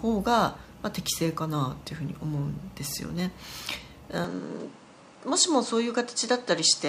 方が、まあ、適正かなっていうふうに思うんですよね。うんもしもそういう形だったりして